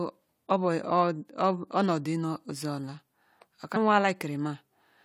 onodi zilola oka nu wa likey ma.